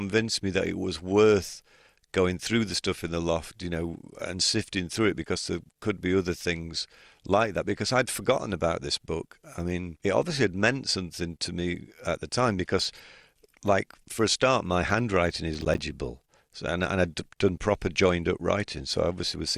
convinced me that it was worth going through the stuff in the loft, you know, and sifting through it because there could be other things like that because I'd forgotten about this book. I mean, it obviously had meant something to me at the time because, like, for a start, my handwriting is legible. So, and, and I'd done proper joined up writing, so I obviously was